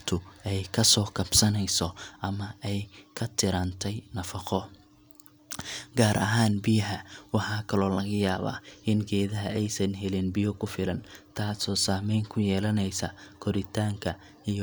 ay ka soo kabaneyso ama ay ka tirtantay nafaqo, gaar ahaan biyaha. Waxaa kaloo laga yaabaa in geedaha aysan helin biyo ku filan, taasoo saameyn ku yeelanaysa koritaanka iyo